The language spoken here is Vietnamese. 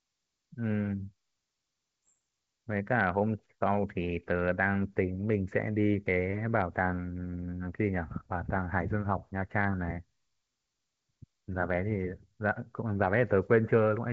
Ừ, với cả hôm sau thì tớ đang tính mình sẽ đi cái bảo tàng cái gì nhỉ? Bảo tàng Hải Dương học Nha Trang này. Giá vé thì giá, cũng- giá vé thì tớ quên chưa cũng